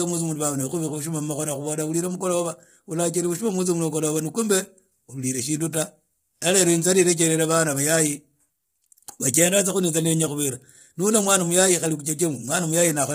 muunzumu vava na ukhuvikhi vushuma mmakhono akhuvolaa ulachile vushuma muunzumu mukolova, kumbe ulile shindu ta. A lelo inzala ilechelele vana vayai, vachendatsa khunu inzala niyenya khuviira, khali nuula mwana muyai uchenya uyu niakhole